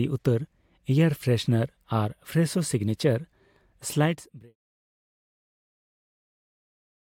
ᱩᱛᱛᱚᱨ air freshener ᱟᱨ Fresho signature sliced bread ᱚᱪᱚᱜ ᱛᱟᱭᱚᱢ ᱤᱧᱟᱜ ᱥᱚᱯᱤᱝ ᱠᱟᱨᱴ